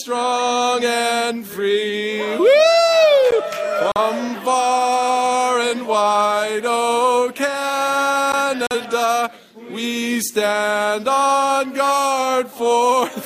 strong and free. Woo! From far and wide, O Canada. Canada, we stand on guard for